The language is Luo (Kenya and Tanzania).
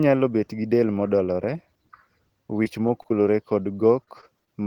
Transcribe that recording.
Ginyalo bet gi del modolore, wich mokulore kod gok